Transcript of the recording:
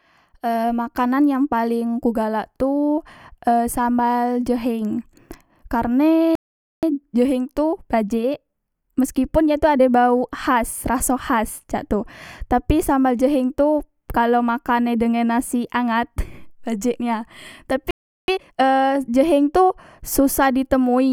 E makanan yang paleng ku galak tu e sambal jeheng karne jeheng tu bajek meskipun ye tu ade bauk khas raso khas cak tu tapi sambal jeheng tu kalo makane dengan nasi angat bajek nian tapi e jeheng tu susah di temui